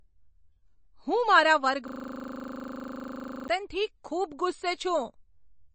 હું મારા વર્ગમાં વર્તનથી ખૂબ ગુસ્સે છું!